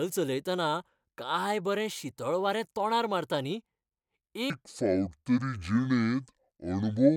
चलयतना काय बरें शीतळ वारें तोंडार मारता न्ही, एक फावट तरी जिणेंत अणभव